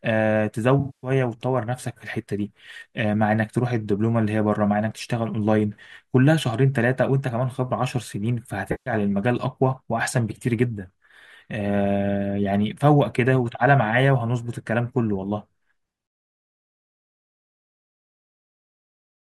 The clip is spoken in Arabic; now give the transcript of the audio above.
آه، تزود شوية وتطور نفسك في الحتة دي آه، مع انك تروح الدبلومة اللي هي بره مع انك تشتغل اونلاين كلها شهرين ثلاثة وانت كمان خبرة عشر سنين فهترجع للمجال اقوى واحسن بكتير جدا آه يعني فوق كده وتعالى معايا وهنظبط الكلام كله والله